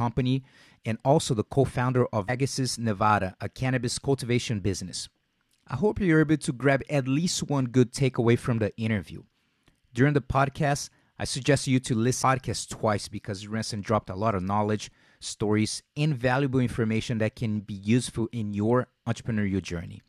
company, and also the co-founder of Pegasus Nevada, a cannabis cultivation business. I hope you're able to grab at least one good takeaway from the interview. During the podcast, I suggest you to listen podcast twice because Ranson dropped a lot of knowledge stories, and valuable information that can be useful in your entrepreneurial journey.